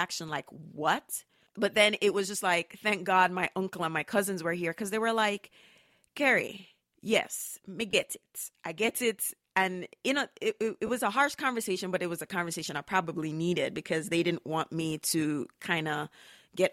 reaction like what but then it was just like thank god my uncle and my cousins were here because they were like carrie yes me get it i get it and you know it, it, it was a harsh conversation but it was a conversation i probably needed because they didn't want me to kind of get